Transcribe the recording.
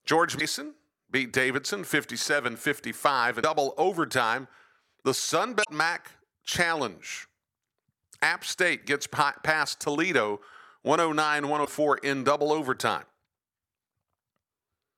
George Mason beat Davidson 57 55 double overtime. The Sun Belt MAC Challenge. App State gets past Toledo 109 104 in double overtime.